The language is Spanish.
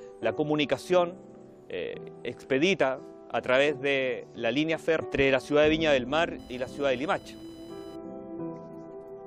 la comunicación eh, expedita a través de la línea férrea entre la ciudad de Viña del Mar y la ciudad de Limache.